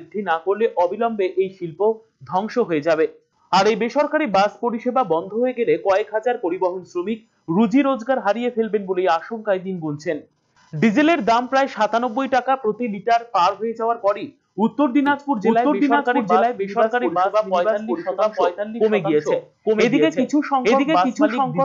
বৃদ্ধি না করলে অবিলম্বে এই শিল্প ধ্বংস হয়ে যাবে আর এই বেসরকারি বাস পরিষেবা বন্ধ হয়ে গেলে কয়েক হাজার পরিবহন শ্রমিক রুজি রোজগার হারিয়ে ফেলবেন বলে আশঙ্কায় দিন গুনছেন ডিজেলের দাম প্রায় সাতানব্বই টাকা প্রতি লিটার পার হয়ে যাওয়ার পরই উত্তর দিনাজপুর জেলায় বেসরকারি বাস মিনিবাস পরিষেবা পঁয়তাল্লিশ শতাংশ কমে গিয়েছে এদিকে কিছু সংখ্যক বাস মালিক